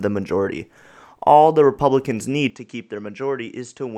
the majority. All the Republicans need to keep their majority is to